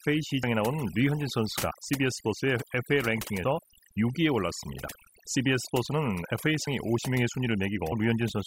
FA 시장에 나온 류현진 선수가 CBS 스포츠의 FA 랭킹에서 6위에 올랐습니다. CBS 스포츠는 FA 상위 50명의 순위를 매기고 류현진